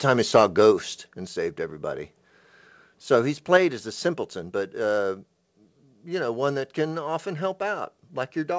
time he saw a ghost and saved everybody. So he's played as a simpleton, but, uh, you know, one that can often help out, like your